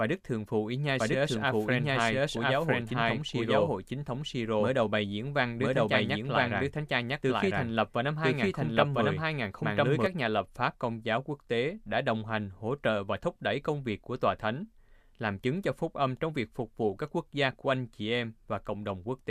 và Đức Thượng phụ Ignatius Afrenhai của Giáo hội Chính thống Siro. Mở đầu bài diễn văn, Đức Thánh Cha nhắc lại rằng, từ khi thành lập vào năm 2010, mạng lưới các nhà lập pháp công giáo quốc tế đã đồng hành, hỗ trợ và thúc đẩy công việc của Tòa Thánh, làm chứng cho phúc âm trong việc phục vụ các quốc gia của anh chị em và cộng đồng quốc